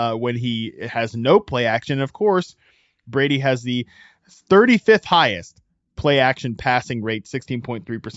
uh, when he has no play action. Of course, Brady has the 35th highest play action passing rate, 16.3%